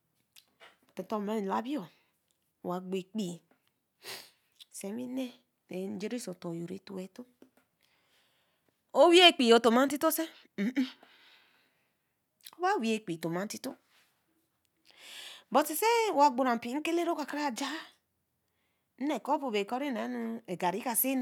oh tortor be labi owa gbo ɛkpii nsiwine nja- oh oso tor- ɛh retomatito owii ɛkpii toma atito- sã u'u roba wii ɛkpii toma ntito buti sa owa pii nkele re okaraka ja nne cup be kɔ̃ ga rẽ ka si